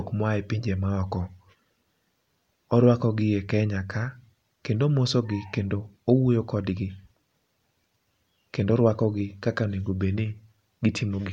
mo a e pinje maoko. Orwako gi e Kenya ka kendo omosi gi kendo owuoyo kodgi kendo orwako gi kaka onego bed ni gitimo gik